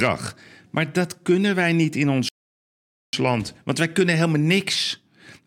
gedrag. Maar dat kunnen wij niet in ons land, want wij kunnen helemaal niks.